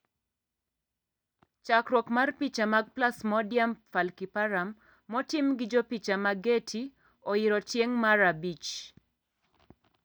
Chakruok mar picha mag plasmodium falciparum motim gi jopicha ma Getty oyiro tieng' mar rh abich.